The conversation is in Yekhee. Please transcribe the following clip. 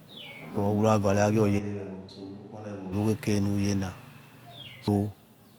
or woravare a gioyere wewo oniewo rukhekare nuyena so